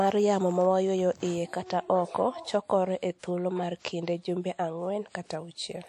mar yamo mawayueyo iye kata oko chakokore e thuolo mar kind jumbe ang'wen nyaka auchiel